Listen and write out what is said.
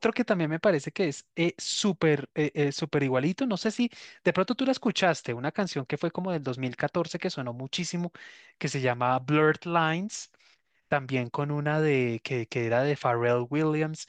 que también me parece que es eh, súper eh, eh, súper igualito. No sé si de pronto tú la escuchaste, una canción que fue como del 2014 que sonó muchísimo, que se llama Blurred Lines también con una de que, que era de Pharrell Williams